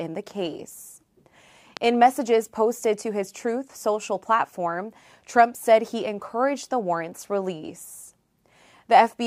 in the case. In messages posted to his Truth social platform, Trump said he encouraged the warrant's release. The FBI's